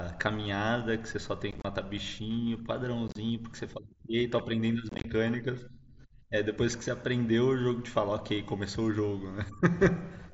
caminhada que você só tem que matar bichinho, padrãozinho, porque você fala, ok, tô aprendendo as mecânicas. É, depois que você aprendeu, o jogo te fala, ok, começou o jogo, né?